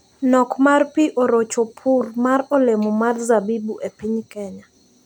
Nok mar pii orocho pur mar olemo mar zabibu e piny Kenya.